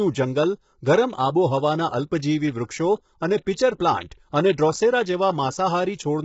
જંગલ, ગરમ આબોહવાના અલ્પજીવી વૃક્ષો અને પિચર પ્લાન્ટ અને ડ્રોસેરા જેવા માંસાહારી છોડનો